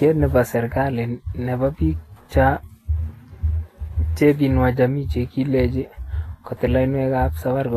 nebo serikali nebo biik cho ichep jamii che kikilechi kotil lainwekab safaricom